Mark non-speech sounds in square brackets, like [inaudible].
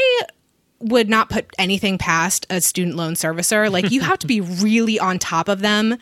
would not put anything past a student loan servicer. Like you have to be [laughs] really on top of them,